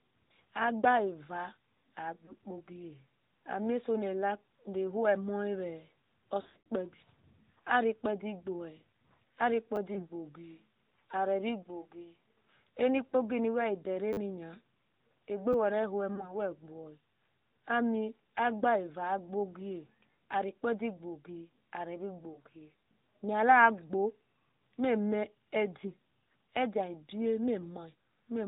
ayave agekugia amisoniwhomue osipdi arepadiogi arvegoge enkogina wehin kedernina abewerowo weoa agevaggia arpadi gogi ayeve guo ogi mileo memidia ediaeva mema